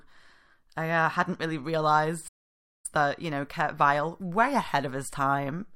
I uh, hadn't really realized that you know Kurt Vile way ahead of his time.